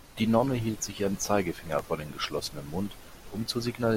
Die Nonne hielt sich ihren Zeigefinger vor den geschlossenen Mund, um zu